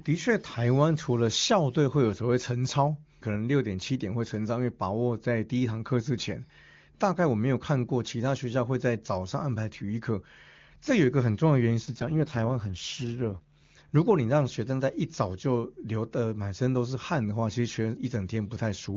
的确，台湾除了校队会有所谓晨操，可能六点七点会晨操，因为把握在第一堂课之前。大概我没有看过其他学校会在早上安排体育课。这有一个很重要的原因是这样，因为台湾很湿热，如果你让学生在一早就流的满身都是汗的话，其实学生一整天不太舒